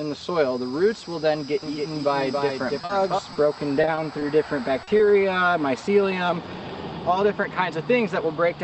in the soil. The roots will then get eaten by different bugs, broken down through different bacteria, mycelium, all different kinds of things that will break